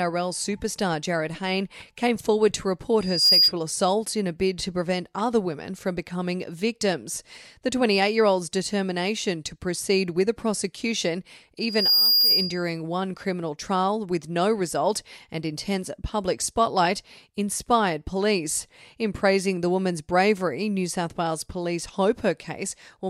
NRL superstar Jarryd Hayne came forward to report her sexual assault in a bid to prevent other women from becoming victims. The 28 year old's determination to proceed with a prosecution, even after enduring one criminal trial with no result and intense public spotlight, inspired police. In praising the woman's bravery, New South Wales police hope her case will